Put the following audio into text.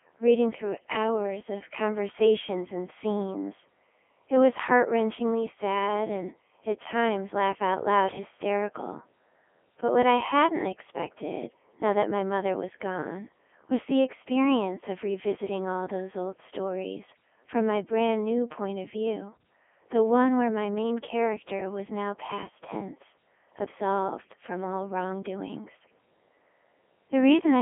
reading through hours of conversations and scenes. It was heart wrenchingly sad and at times laugh out loud hysterical. But what I hadn't expected, now that my mother was gone, was the experience of revisiting all those old stories from my brand new point of view, the one where my main character was now past tense, absolved from all wrongdoings. The reason I